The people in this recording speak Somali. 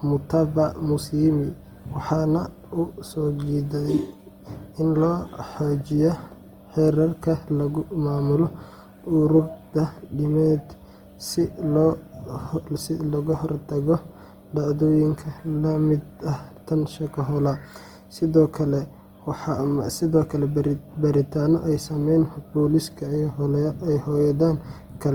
Mutava Musyimi, waxaana uu soo jeediyay in la xoojiyo xeerarka lagu maamulo ururada diimeed si looga hortago dhacdooyin la mid ah tan Shakahola. Sidoo kale, baaritaano ay sameeyeen booliska iyo hay'adaha kale